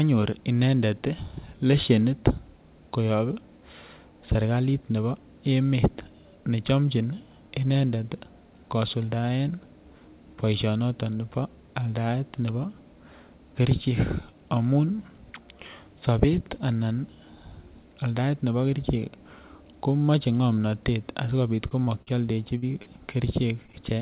kanyor inendet leshenit koyok serikalit nepo emet necham in inendet kosuldaen boisionoton nepo aldaet nepo kerchek amun sopet anan aldaet nepo kerchek komache ng'omnatet asikopit makialdechin piik kerchek